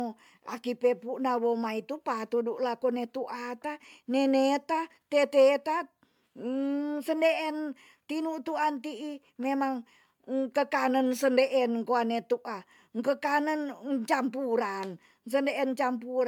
mo aki pepuna wo ma itu pa tudu lako netu ata nene tat um sendeen tinutuan tii memang ung kekanen sendeen koa netu a ung kekanen ung campuran. sendeen campuran